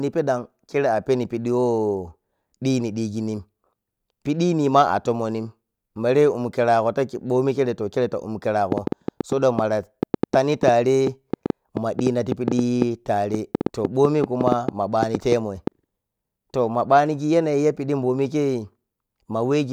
piɗɗan khero apeni pidiwo ɗhini ɗhiginin piɗhini ma atomonni bare umkirago taki ki mɓomi kire to khire ta um khirago so ɗan mara tani tare ma ɗhima tipidi tare toh ma banigi yanayi yapidi to mbomi kei ma whegi